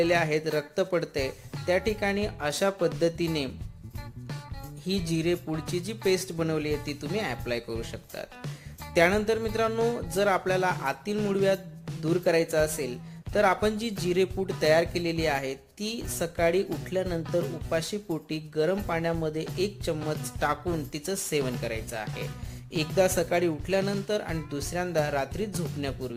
आहेत रक्त पडते त्या ठिकाणी अशा पद्धतीने ही जिरेपूडची जी पेस्ट बनवली आहे ती तुम्ही ॲप्लाय करू शकतात त्यानंतर मित्रांनो जर आपल्याला आतील मूळव्याध दूर करायचा असेल तर आपण जी जिरेपूट तयार केलेली आहे ती सकाळी उठल्यानंतर उपाशी पोटी गरम पाण्यामध्ये एक चम्मच टाकून तिचं सेवन करायचं आहे एकदा सकाळी उठल्यानंतर आणि दुसऱ्यांदा रात्री झोपण्यापूर्वी